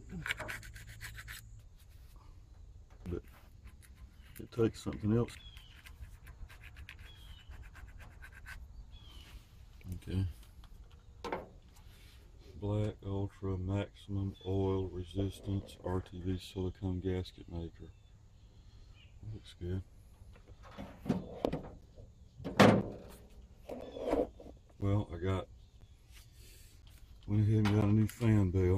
But it takes something else. Okay. Black Ultra Maximum Oil Resistance RTV Silicone Gasket Maker. Looks good. Well, I got, went ahead and got a new fan belt.